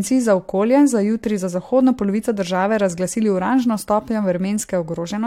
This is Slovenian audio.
agenciji za okolje za jutri za zahodno polovico države razglasili oranžno stopnjo vremenske ogroženosti